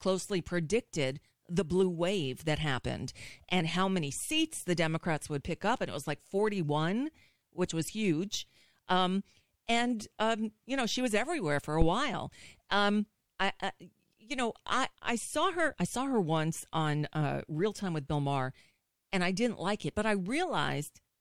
closely predicted the blue wave that happened and how many seats the Democrats would pick up. And it was like 41, which was huge. Um, and, um, you know, she was everywhere for a while. Um, I, I, you know, I, I saw her, I saw her once on uh, Real Time with Bill Maher and I didn't like it, but I realized